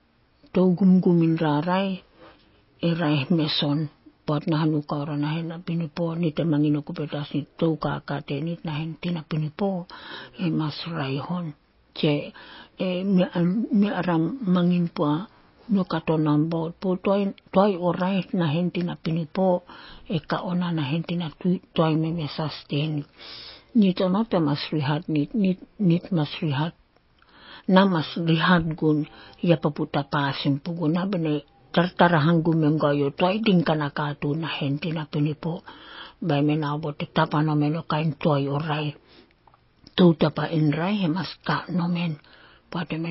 tou gumgum in raraeh e raeh meson. Poat nahanu kao ria nahen napinipo nit e mangin oku petas nit toukaka tenit nahen tin napinipo, e mas raeh on. Tse mei an- mei ra mangin pua hunoa kato nambout puh. Toae- toae o raeh nahen tin napinipo, e ka ona nahen tina toae memes as tenit. Nit onot e mas rihat nit- nit- nit mas rihat, na mas rihat gun ya papu tapa sin puguna be ne tartara hangum men guai youh toae tina kana katuun nahen tin napinipo. Bae men aobot e tapa nomen o kain toae o raeh, toutapa in raeh e mas ka nomen. Poat emen